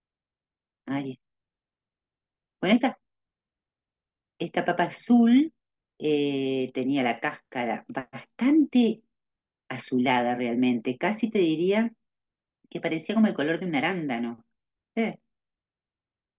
ay, bueno, esta, esta papa azul eh, tenía la cáscara bastante azulada realmente, casi te diría que parecía como el color de un arándano, Eh,